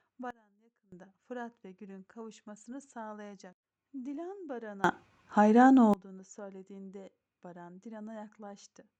Baran yakında Fırat ve Gül'ün kavuşmasını sağlayacak. Dilan Baran'a hayran olduğunu söylediğinde Baran Dilan'a yaklaştı.